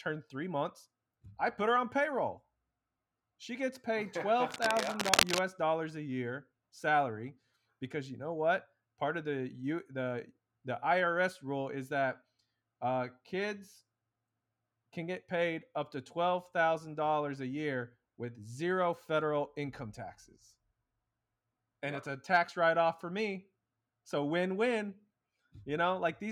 turned three months. I put her on payroll. She gets paid twelve thousand yeah. U.S. dollars a year salary because you know what? Part of the you the the IRS rule is that uh, kids can get paid up to twelve thousand dollars a year with zero federal income taxes. And it's a tax write off for me. So win win. You know, like these